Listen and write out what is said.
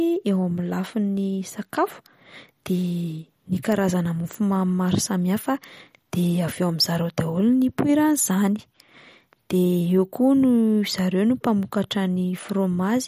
eo amin'ny lafin'ny sakafo de ny karazana mofomamy maro samihafa, de avy ao amin'zareo daholo no nipoiran'izany, de eo koa no- zareo no mpamokatra ny fromazy